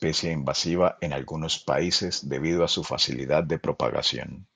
especie invasiva en algunos países debido a su facilidad de propagación.